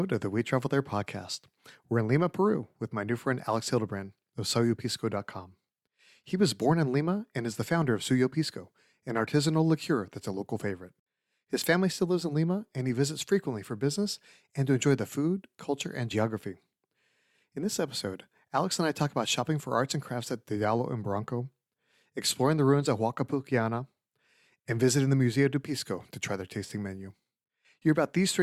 of the We Travel There podcast. We're in Lima, Peru with my new friend Alex Hildebrandt of SuyoPisco.com. He was born in Lima and is the founder of Suyo Pisco, an artisanal liqueur that's a local favorite. His family still lives in Lima and he visits frequently for business and to enjoy the food, culture, and geography. In this episode, Alex and I talk about shopping for arts and crafts at Dedalo in Barranco, exploring the ruins at Huaca Pucllana, and visiting the Museo de Pisco to try their tasting menu hear about these three